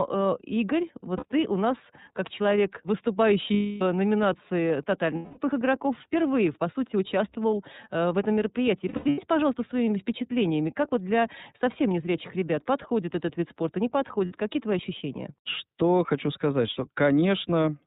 э, Игорь, вот ты у нас, как человек, выступающий в номинации «Тотально слепых игроков», впервые, по сути, участвовал э, в этом мероприятии. Поделись, пожалуйста, своими впечатлениями. Как вот для совсем незрячих ребят подходит этот вид спорта, не подходит? Какие твои ощущения? Что хочу сказать, что, конечно,